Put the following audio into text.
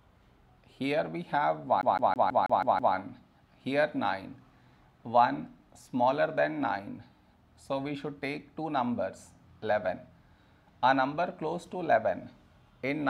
Here we have 1, here 9. 1 smaller than 9. So we should take two numbers 11. A number close to 11 in